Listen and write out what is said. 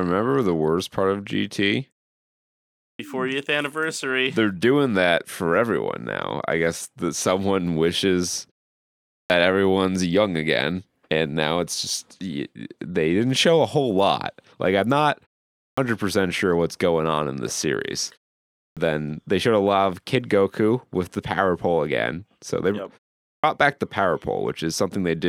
remember the worst part of GT? 40th anniversary. They're doing that for everyone now. I guess that someone wishes that everyone's young again. And now it's just, they didn't show a whole lot. Like, I'm not 100% sure what's going on in this series, than they showed a lot of Kid Goku with the power pole again. So they. Yep. brought back the power pole, which is something they